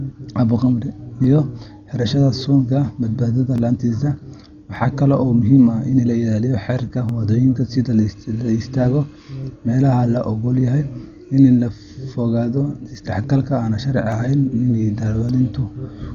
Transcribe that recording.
cabo khamri, iyo xirashada suunka badbaadada la’aantiisa. Waxaa kale oo muhiim ah in la ilaaliyo xeerarka waddooyinka sida in la istaago meelaha la oggol yahay, in laga fogaado is-dhexgal aan sharci ahayn iyo in darawaliintu